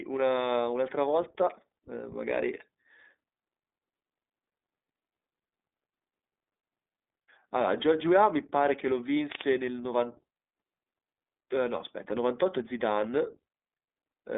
una- un'altra volta, eh, magari... Allora, George Weah mi pare che lo vinse nel 90... eh, no, aspetta, 98 Zidane,